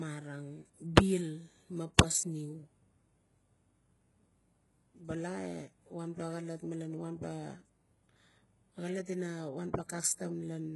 marang bil na pas niu. Bala wanpla xolot alen wanpla xolot ina wanpla kastam ian